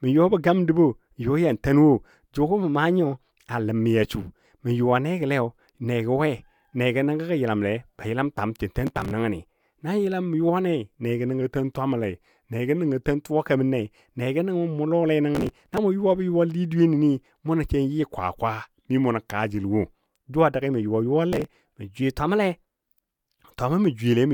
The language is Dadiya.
mə you bɔ gamidəbo yɔ yan ten wo jʊ gɔ mə maa nyiyo a ləmmi a su mə yuwa negɔ lei nego we negɔ nəngo ga yəlamle ba yəlam twam sən ten twamo nən gəni, na yuwa ne negɔ nəngo ten twamle negɔ nəngɔ ten tuw kemanle, negɔ nəngo mu lɔ le nəngən ni na mu yuwa bə yuwal di dweyeni mʊno sai yɨ kwa kwa mi mʊ nə kaa jəl wo jʊ a dəgi mə yuwa yuwal le mə jwiyo twamɔ le, twamə mə jwiyole mə